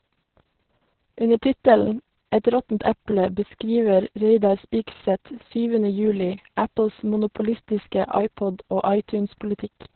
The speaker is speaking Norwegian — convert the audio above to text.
Under tittelen "Et råttent eple" beskriver Reidar Spigseth 7. juli Apples monopolistiske iPod- og iTunes-politikk.